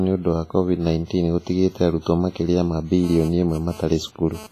nĩ ũndũ wa COVID-19 gũtigĩte arutwo makĩria birioni ĩmwe matarĩ cukuru.